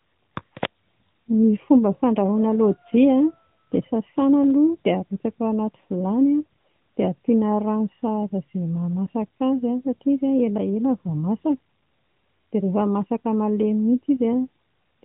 Ny fomba fandrahoana lojy a, sasana aloha dia arotsaka ao anaty vilany a, dia ampiana rano sahaza izay mahamasaka azy a satria izy ela ela vao masaka, dia rehefa masaka malemy mihintsy izy a